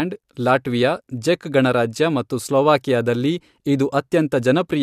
Latvia, ಜೆಕ್ ಗಣರಾಜ್ಯ ಮತ್ತು ಸ್ಲೊವಾಕಿಯಾದಲ್ಲಿ ಇದು ಅತ್ಯಂತ ಜನಪ್ರಿಯವಾದ